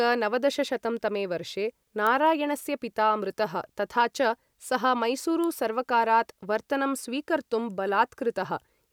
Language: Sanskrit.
नवदशशतं तमे वर्षे, नारायणस्य पिता मृतः तथा च सः मैसूरुसर्वकारात् वर्तनं स्वीकर्तुं बलात्कृतः,